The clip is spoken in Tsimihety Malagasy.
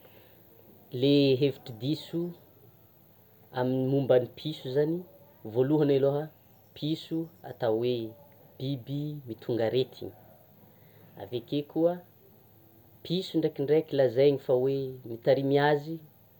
Le hevitra diso amin'ny momba ny piso zany, voalohany aloha piso atao hoe: biby mitondra aretina avekeo koa piso ndrekindreky lazaina fa hoe mitarimy azy